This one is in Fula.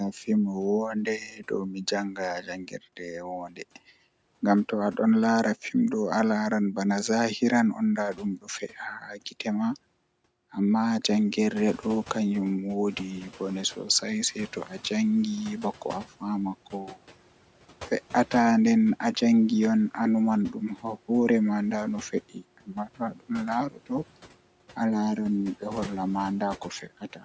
fim woonde dow mi janga deftere ngam to adon laara fim do alaran bana zahiran on ndaadum dum don fe'a haa yeeso ma, Amma jangirde bo kanjum woodi bone masin seito ajangi bako afaama ko fe'ata nden to ajangi anuman on e hoore ma nda ko fe'e amma to adon laaroto be hollete nda ko fe'ata.